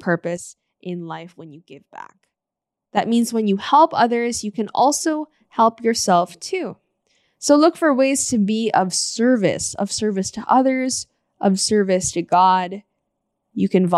purpose in life when you give back. That means when you help others, you can also help yourself too. So look for ways to be of service, of service to others, of service to God, you can